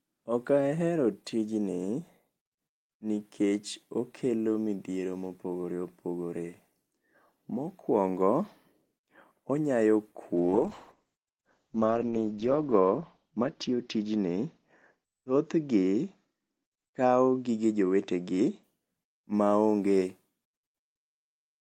Okahero tijni nikech okelo midhiero mopogore opogore. Mokwongo, onyayo kwo, marni jogo matio tijni thothgi koa gige jowetegi maonge